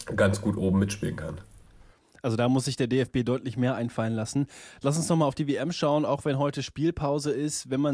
ganz gut oben mitspielen kann. Also da muss sich der DFB deutlich mehr einfallen lassen. Lass uns nochmal auf die WM schauen, auch wenn heute Spielpause ist. Wenn man